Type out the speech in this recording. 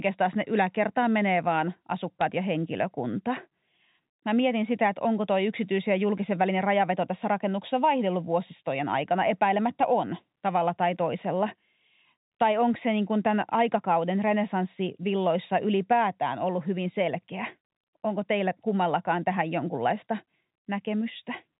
oikeastaan sinne yläkertaan menee vaan asukkaat ja henkilökunta. Mä mietin sitä, että onko tuo yksityisen ja julkisen välinen rajaveto tässä rakennuksessa vaihdellut vuosistojen aikana. Epäilemättä on, tavalla tai toisella. Tai onko se niin kuin tämän aikakauden renesanssivilloissa ylipäätään ollut hyvin selkeä? Onko teillä kummallakaan tähän jonkunlaista näkemystä?